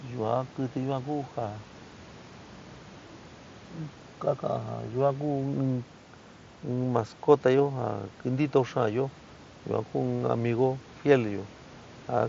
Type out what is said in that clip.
yuan kɨtɨ yuán ku ja ka ka'an ja yuan ku in in mascótayo ja ntitó xaán yoó yuan ku in amigo fielyo ja